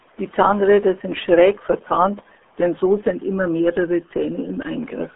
Die Zahnräder sind schräg verzahnt, denn so sind immer mehrere Zähne im Eingriff.